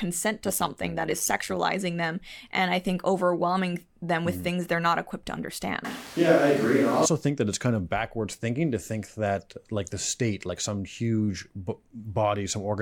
consent to something that is sexualizing them and I think overwhelming them with mm. things they're not equipped to understand. Yeah, I agree. And I also think that it's kind of backwards thinking to think that, like, the state, like some huge b- body, some